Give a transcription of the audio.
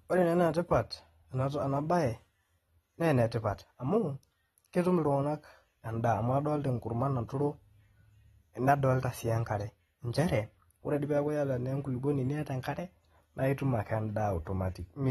Ore taa naa enetipata ene baye na enetipat amuu ketum ltunganak enda amu adolita enkurrumwa naturo nadolia suii enkare, inchere ore dei paaku ieta dei inkuluponi nieta enkare naa itum ake endaa automatically,